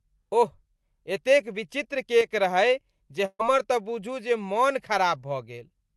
ओह, एतेक विचित्र केक रहै जे हमर तँ बुझू जे मन खराब भऽ गेल।